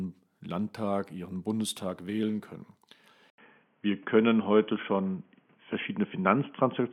Landtag, ihren Bundestag wählen können. Wir können heute schon verschiedene Finanztransaktionen